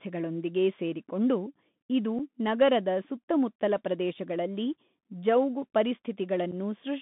ವ್ಯವಸ್ಥೆಗಳೊಂದಿಗೆ ಸೇರಿಕೊಂಡು, ಇದು ನಗರದ ಸುತ್ತಮುತ್ತಲ ಪ್ರದೇಶಗಳಲ್ಲಿ ಜೌಗು ಪರಿಸ್ಥಿತಿಗಳನ್ನು